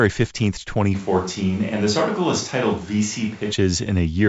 15th, 2014, and this article is titled VC Pitches in a Year